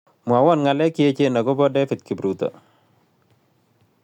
Mwawon ng'alek che echen agoboo david kipruto